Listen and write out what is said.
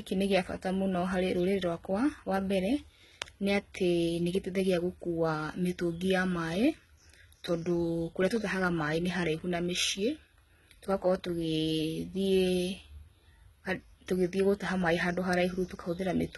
gĩkĩ nĩ gĩa bata mũno harĩ rũrĩrĩ rwakwa, wa mbere nĩ atĩ, nĩ gĩteithagia gũkuua mĩtũngĩ ya maĩ, tondũ kũrĩa tũtahaga maĩ nĩ haraihu na mĩciĩ, tũgakorwo tũgĩthiĩ ha tũgĩthiĩ gũtaha maĩ handũ haraihu tũkahũthĩra